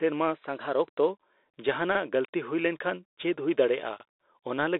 ᱥᱮᱨᱢᱟ ᱥᱟᱸᱜᱷᱟᱨ ᱚᱠᱛᱚ ᱡᱟᱦᱟᱱᱟᱜ ᱜᱟᱹᱞᱛᱤ ᱦᱩᱭ ᱞᱮᱱᱠᱷᱟᱱ ᱪᱮᱫ ᱦᱩᱭ ᱫᱟᱲᱮᱭᱟᱜᱼᱟ ᱚᱱᱟ